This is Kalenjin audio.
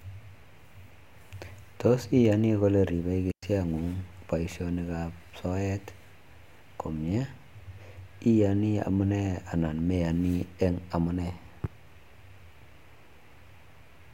Tos iyani kole ripei kisiet ngung boisietab soet komnyee? Iyanii amune anan meyani eng amune?